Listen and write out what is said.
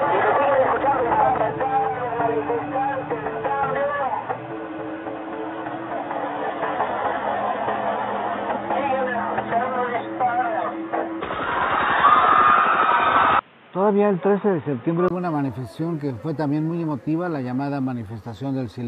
Todavía el 13 de septiembre hubo una manifestación que fue también muy emotiva, la llamada manifestación del